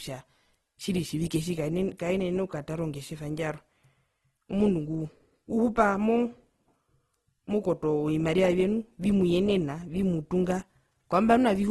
kutja tjiri tjiri otjiveke tji kaenene okukatara ongetjeva indjo yarwe omundu nguu uhupa mo moukoto ovimariva vye nu vimuyenena vimutunga kwamba noho